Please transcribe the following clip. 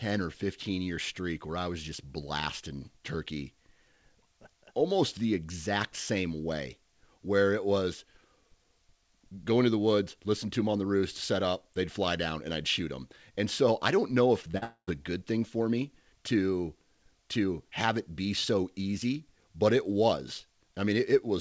or fifteen year streak where I was just blasting turkey, almost the exact same way, where it was go into the woods, listen to them on the roost, set up, they'd fly down and I'd shoot them. And so I don't know if that a good thing for me to to have it be so easy, but it was. I mean, it, it was